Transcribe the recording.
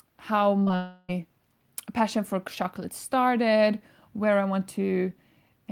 how my passion for chocolate started, where I want to